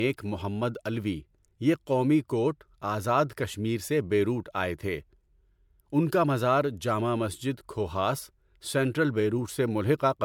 نیک محمد علوی یہ قومی کوٹ، آزاد کشمیر سے بیروٹ آئے تھے، ان کا مزاز جامع مسجد کھوہاس، سنٹرل بیروٹ سے ملحقہ